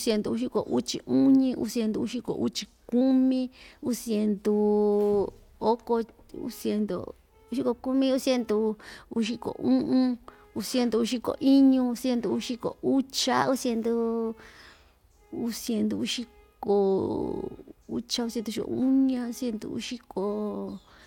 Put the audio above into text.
siendu uxiko uchi uñi, uu siendu uxiko uchi kumi, uu sienduu oko uu siendu uxiko kumi, uu siendu uxiko u'un, uu siendu uxiko iñu, uu siendu uxiko ucha, uu siendu uu siendu uxiko ucha, uu siendu uxiko uña, uu siendu uxiko